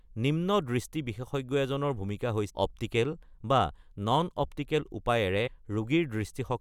নিম্ন দৃষ্টি বিশেষজ্ঞ এজনৰ ভূমিকা হৈছে অপ্টিকেল বা নন-অপ্টিকেল উপায়েৰে ৰোগীৰ দৃষ্টিশক্তিৰ